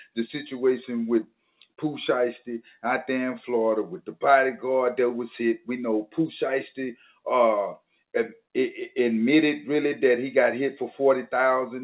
the situation with Pooh Shiesty out there in Florida with the bodyguard that was hit. We know Pooh Shiesty uh, admitted really that he got hit for 40000